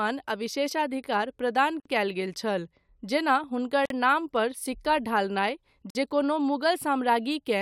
आ विशेषाधिकार प्रदान कयल गेल छल, जेना हुनकर नाम पर सिक्का ढालनाय, जे कोनो मुगल साम्राज्ञीकेँ